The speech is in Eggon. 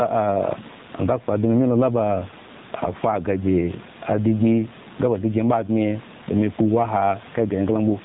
vye"anda-an dakhpo adime mri lalaba afa agahi ygi adaginga ba adigi mbo abmi nga da me kpo iwu ahan nga ghere engla mbo